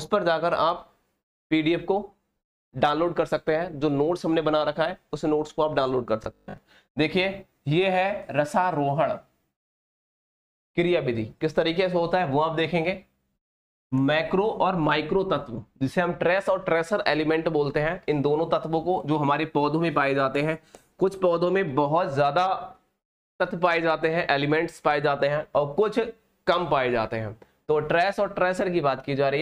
उस पर जाकर आप पीडीएफ को डाउनलोड कर सकते हैं जो नोट्स हमने बना रखा है उस नोट्स को आप डाउनलोड कर सकते हैं देखिए ये है रसारोहण क्रिया विधि किस तरीके से होता है वो आप देखेंगे मैक्रो और माइक्रो तत्व जिसे हम ट्रेस और ट्रेसर एलिमेंट बोलते हैं इन दोनों तत्वों को जो हमारे पौधों में पाए जाते हैं कुछ पौधों में बहुत ज्यादा तत्व पाए जाते हैं एलिमेंट्स पाए जाते हैं और कुछ कम पाए जाते हैं तो ट्रेस और ट्रेसर की बात की जा रही